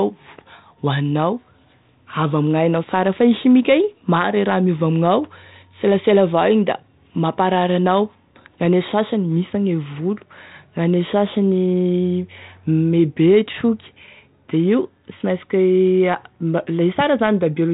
honianao, avy gn'ainao tsara, fa e chimique igny maro e raha miova amignao selasela avao igny da mamparary anao, gn'ane sasany mihisagny e volo, gn'ane sasany miebe nge troky, da io sy mainsy ki a, e sara zany da e